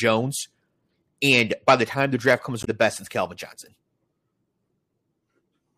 Jones. And by the time the draft comes the best since Calvin Johnson.